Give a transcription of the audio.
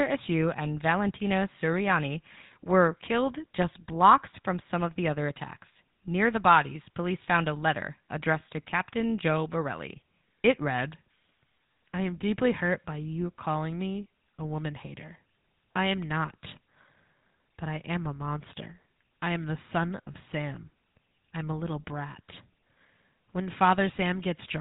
Esau and Valentina Suriani were killed just blocks from some of the other attacks. Near the bodies, police found a letter addressed to Captain Joe Borelli. It read, I am deeply hurt by you calling me a woman hater. I am not. But I am a monster. I am the son of Sam. I'm a little brat. When Father Sam gets